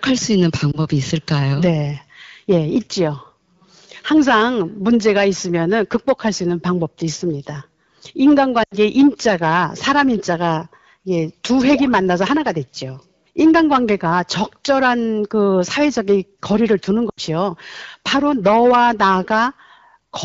수 있는 방법이 있을까요? 네. 예, 있지요. 항상 문제가 있으면 극복할 수 있는 방법도 있습니다. 인간관계 인자가 사람 인자가 예, 두 핵이 만나서 하나가 됐죠. 인간관계가 적절한 그 사회적인 거리를 두는 것이요. 바로 너와 나가